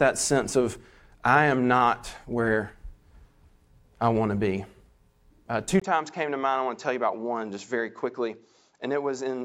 that sense of I am not where I want to be? Uh, two times came to mind. I want to tell you about one just very quickly, and it was in